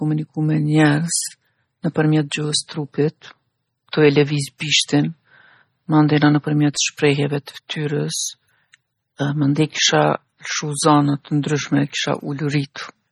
komuniku me njerz nëpërmjet gjuhës trupit, tu e levizë bishtin, mandena nëpërmjet shprehjeve t'ftyrës edhe mandej kisha lshu zana t'ndryshme, kisha uluritë,